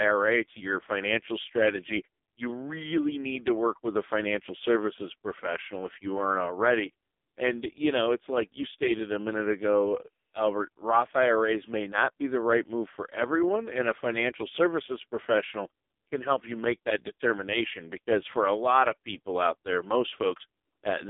IRA to your financial strategy, you really need to work with a financial services professional if you aren't already. And, you know, it's like you stated a minute ago, Albert, Roth IRAs may not be the right move for everyone, and a financial services professional can help you make that determination because for a lot of people out there, most folks, uh,